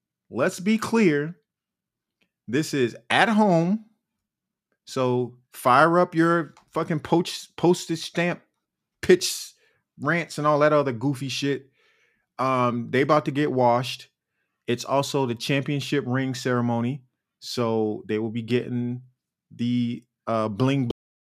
let's be clear, this is at home. So fire up your fucking poach, postage stamp, pitch rants, and all that other goofy shit. Um, they about to get washed. It's also the championship ring ceremony, so they will be getting the uh, bling